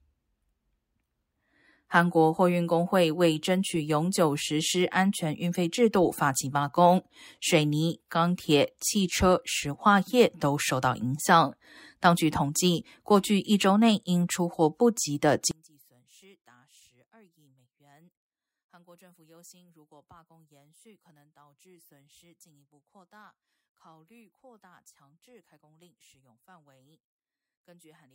韩国货运工会为争取永久实施安全运费制度发起罢工，水泥、钢铁、汽车、石化业都受到影响。当局统计，过去一周内因出货不及的经济损失达十二亿美元。韩国政府忧心，如果罢工延续，可能导致损失进一步扩大，考虑扩大强制开工令适用范围。根据韩